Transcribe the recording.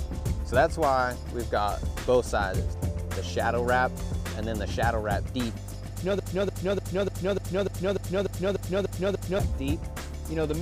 So that's why we've got both sizes, the Shadow Rap and then the Shadow Rap deep. You know, deep. You know, the